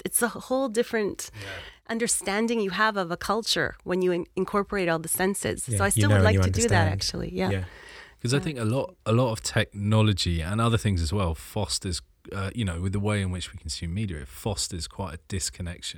It's a whole different. Yeah understanding you have of a culture when you in- incorporate all the senses. Yeah, so I still you know would like to understand. do that actually. Yeah. Because yeah. I think a lot, a lot of technology and other things as well fosters, uh, you know, with the way in which we consume media, it fosters quite a disconnection,